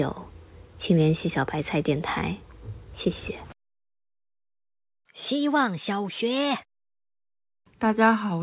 有，请联系小白菜电台，谢谢。希望小学，大家好，我